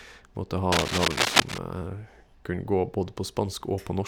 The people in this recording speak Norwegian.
måtte ha et navn som kunne gå både på spansk og på